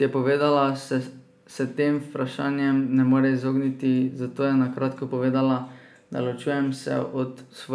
je povedala, se tem vprašanjem ne more izogniti, zato je na kratko povedala: "Da, ločujem se od